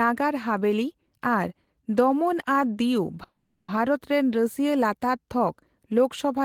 ᱱᱟᱜᱟᱨ ᱦᱟᱵᱷᱮᱹᱞᱤ ᱟᱨ ᱫᱚᱢᱚᱱ ᱟᱨ ᱫᱤᱭᱩ ᱵᱷᱟᱨᱚᱛ ᱨᱮᱱ ᱨᱟᱹᱥᱤᱭᱟᱹ ᱞᱟᱛᱟᱨ ᱛᱷᱚᱠ ᱞᱳᱠᱥᱚᱵᱷᱟ